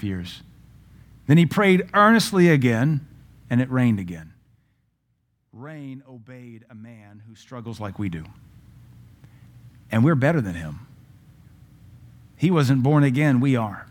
years. Then he prayed earnestly again, and it rained again. Rain obeyed a man who struggles like we do. And we're better than him. He wasn't born again, we are.